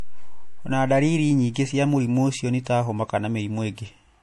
Ona ndariri nyingĩ cia mũrimũ ũcio nĩ ta homa kana mĩrimũ ĩngĩ.